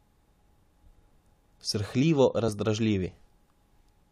Srhljivo razdražljivi.